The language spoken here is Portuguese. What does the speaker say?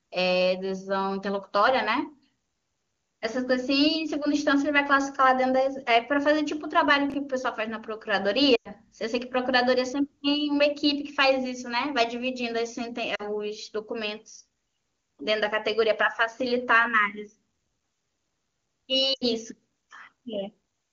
é, decisão interlocutória, né? Essas coisas assim, e em segunda instância, ele vai classificar lá dentro da. É para fazer tipo o trabalho que o pessoal faz na procuradoria. Eu sei que procuradoria sempre tem uma equipe que faz isso, né? Vai dividindo as senten- eh, os documentos dentro da categoria para facilitar a análise. Isso. É.